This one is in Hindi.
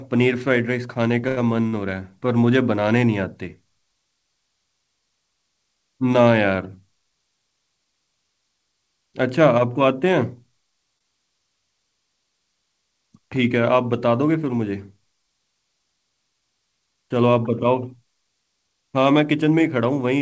पनीर फ्राइड राइस खाने का मन हो रहा है पर मुझे बनाने नहीं आते ना यार अच्छा आपको आते हैं ठीक है आप बता दोगे फिर मुझे चलो आप बताओ हाँ मैं किचन में ही खड़ा हूँ वहीं